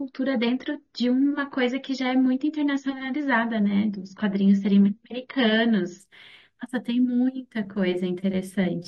cultura dentro de uma coisa que já é muito internacionalizada, né? Dos quadrinhos serem muito americanos. Nossa, tem muita coisa interessante.